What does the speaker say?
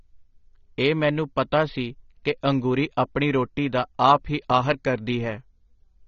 ਇਹ ਮੈਨੂੰ ਪਤਾ ਸੀ ਕਿ ਅੰਗੂਰੀ ਆਪਣੀ ਰੋਟੀ ਦਾ ਆਪ ਹੀ ਆਹਰ ਕਰਦੀ ਹੈ.